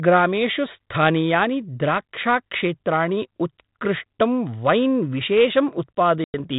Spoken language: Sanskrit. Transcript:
ग्रामेषु स्थानीयानि द्राक्षाक्षेत्राणि उत्कृष्टं वैन् विशेषं उत्पादयन्ति